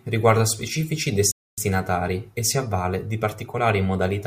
riguarda specifici destinatari e si avvale di particolari modalità